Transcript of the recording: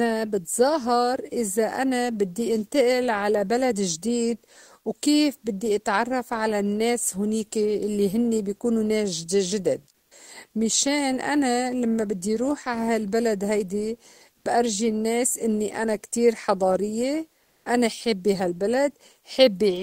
أنا بتظاهر إذا أنا بدّي إنتئل على بلد جديد وكيف بدّي إتعرّف على النّاس هونيكة الّي هنّي بي كونو ناس جدد مِشان أنا لمّا بدّي روح عا هالبلد هيدي بأرجي النّاس إنّي أنا كتير حضاريّة، أنا حابّة هالبلد حابّة